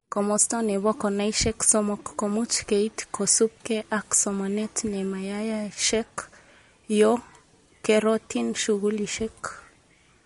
Komosta nebo konaishek somok komuch keit kosubke ak somanet nemayayashek yo kerotin shukulishek